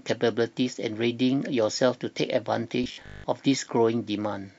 capabilities and readying yourselves to take advantage of this growing demand